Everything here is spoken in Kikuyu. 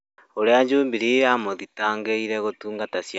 ũrĩa Jubilee yamũthitangĩire gũtungata